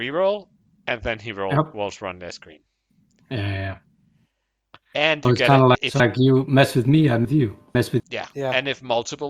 reroll, and then he rolls yep. rolls run their screen. Yeah. And if so it's kind of like you mess with me, I mess with you. Yeah. yeah. And if multiple